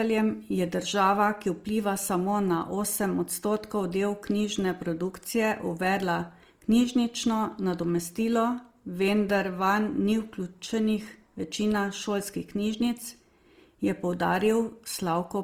je država, ki vpliva samo na osem odstotkov del knjižne produkcije, uvedla knjižnično nadomestilo, vendar vanj ni vključenih večina šolskih knjižnic, je poudaril Slavko